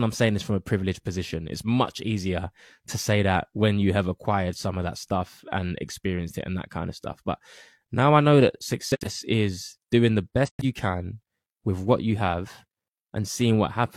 I'm saying this from a privileged position. It's much easier to say that when you have acquired some of that stuff and experienced it and that kind of stuff. But now I know that success is doing the best you can with what you have and seeing what